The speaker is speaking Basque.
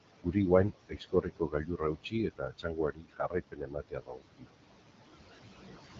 Guri, orain, Aizkorriko gailurra utzi eta txangoari jarraipena ematea dagokigu.